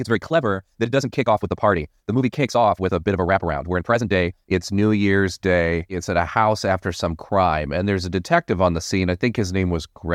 it's very clever that it doesn't kick off with the party. The movie kicks off with a bit of a wraparound where in present day it's New Year's Day. It's at a house after some crime, and there's a detective on the scene. I think his name was